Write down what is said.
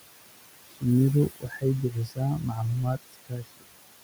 Shinnidu waxay bixisaa macluumaad iskaashi.